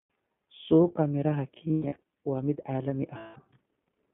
Suuqa miraha Kenya waa mid caalami